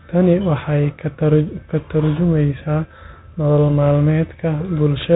Tani waxay ka tarjumaysaa nolol maalmeedka bulshada,